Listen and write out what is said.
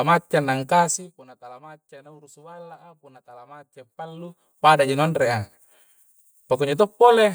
macca na tangkasi punna tala macca na urusi balla a punna tala maccai pallu pada ji nu anrea pokunjo to pole